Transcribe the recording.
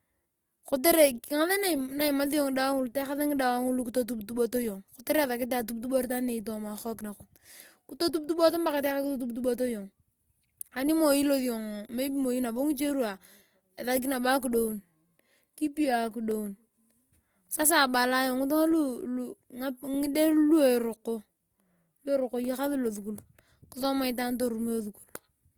Kotere ngasaa na imasia iyong ngidawarae ngulu tayakasi ngidawae ngulu kitotubotubo yong. kotere esakote atubulubuor itwaan nienyei tooma akook nakon. Kitotubutubu mpaka toyakasi kitotubutubu iyong animoi ilosi yong maybe nabo ngiche ruwa esaki nabo akidain kipiyo akidoon. Sasa abala ayong maybe ngitunga lu angide luroko eyakasi losukul kisoma itwaan torwaa esukul